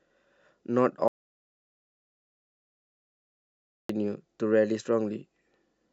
not all continue to rally strongly